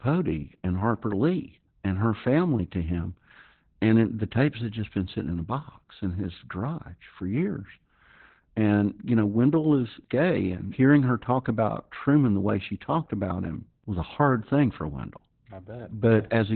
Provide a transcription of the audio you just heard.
Capote and Harper Lee and her family to him. And it, the tapes had just been sitting in a box in his garage for years. And, you know, Wendell is gay, and hearing her talk about Truman the way she talked about him was a hard thing for Wendell. I bet. But yeah. as a